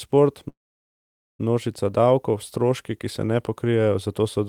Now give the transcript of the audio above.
transport, množica davkov, stroški, ki se ne pokrijejo, zato so